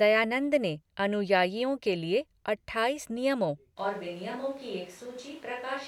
दयानंद ने अनुयायियों के लिए अट्ठाईस नियमों और विनियमों की एक सूची प्रकाशित